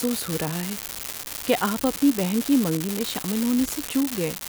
افسوس ہو رہا ہے کہ آپ اپنی بہن کی منگنی میں شامل ہونے سے چوک گئے۔